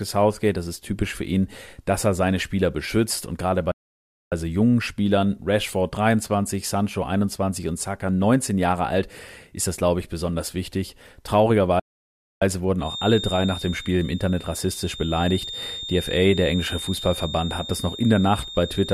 Southgate. Das ist typisch für ihn, dass er seine Spieler beschützt. Und gerade bei so jungen Spielern, Rashford 23, Sancho 21 und Saka 19 Jahre alt, ist das, glaube ich, besonders wichtig. Traurigerweise wurden auch alle drei nach dem Spiel im Internet rassistisch beleidigt. Die FA, der englische Fußballverband, hat das noch in der Nacht bei Twitter scharf verurteilt.